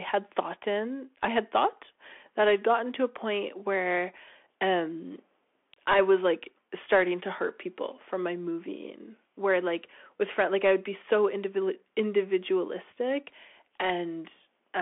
had thought in, I had thought that I'd gotten to a point where, um, I was like starting to hurt people from my moving. Where like with friend, like I would be so individual individualistic, and